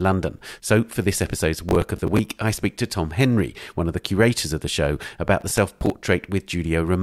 London. So, for this episode's Work of the Week, I speak to Tom Henry. Henry, one of the curators of the show, about the self portrait with Giulio